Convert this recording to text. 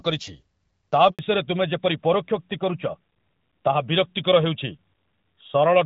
କରିଛି, ତା' ବିଷୟରେ ତୁମେ ଯେପରି ପରୋକ୍ଷୋକ୍ତି କରୁଛ, ତାହା ବିରକ୍ତିକର ହେଉଛି। ସରଳ